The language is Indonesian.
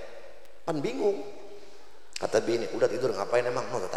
kan bingung kata bini udah tidur ngapain emang mau tetangga